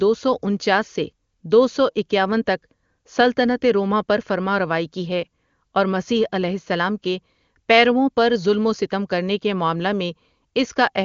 دو سو انچاس سے دو سو اکیاون تک سلطنت روما پر فرمانروائی کی ہے اور مسیح علیہ السلام کے پیروؤں پر ظلم و ستم کرنے کے معاملہ میں اس کا